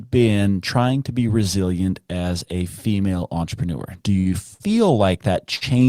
been trying to be resilient as a female entrepreneur? Do you feel like that